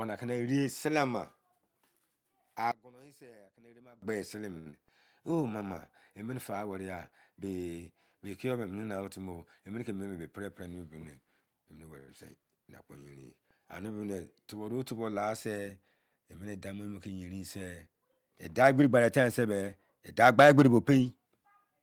ba kini ere, sele ama, agono weii se akini ẹrema gbe yi sele mini. O, mama, e fa weri gha be ikiyou be i mo nanagha am timi mo o. Emini duoni, i me peree pere emi bibi ni. Mii eyi bo kon ne, eni akpo yerin ye. Ani, bibi ni, tubou duo mu tubou laa se imini i daumo ki yerin yi se i dau egberi gba de se i dau gha egberi bo pei.